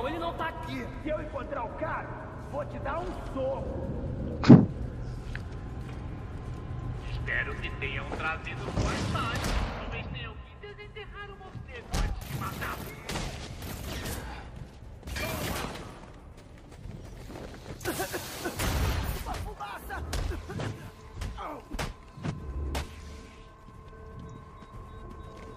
Ele não está aqui. Se eu encontrar o cara, vou te dar um soco. e tenham trazido boas